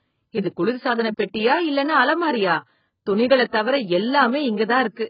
இது குளிர் சாதனப் பெட்டியா இல்லைனா அலமாரியா, துணிகளைத் தவிர எல்லாமே இங்க தான் இருக்கு.